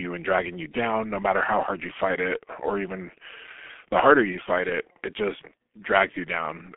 you and dragging you down, no matter how hard you fight it, or even the harder you fight it, it just drags you down